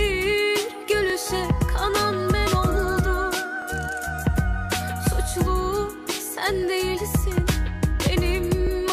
sen değilsin